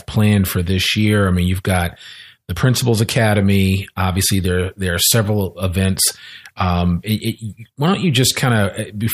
planned for this year I mean you've got the principals academy obviously there there are several events um, it, it, why don't you just kind of